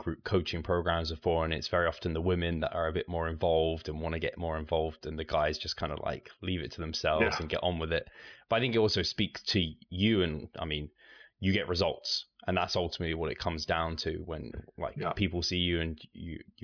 group coaching programs before and it's very often the women that are a bit more involved and want to get more involved and the guys just kind of like leave it to themselves yeah. and get on with it but i think it also speaks to you and i mean you get results and that's ultimately what it comes down to when like yeah. people see you and you